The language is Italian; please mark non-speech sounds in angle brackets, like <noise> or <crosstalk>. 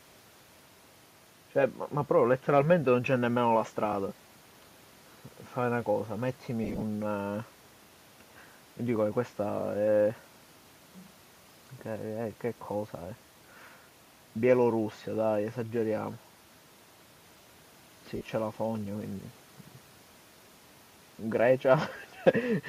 Cioè, ma, ma però letteralmente non c'è nemmeno la strada. Fai una cosa, mettimi un... eh, Io dico che questa è... Che, è- che cosa è? Bielorussia, dai, esageriamo. Sì, c'è la fogna, quindi... Grecia? <laughs> Cioè,